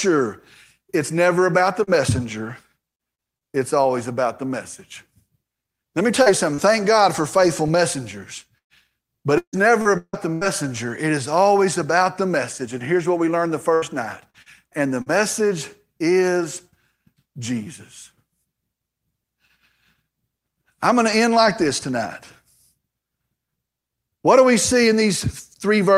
sure it's never about the messenger, it's always about the message. Let me tell you something. Thank God for faithful messengers. But it's never about the messenger, it is always about the message. And here's what we learned the first night. And the message is Jesus. I'm going to end like this tonight. What do we see in these three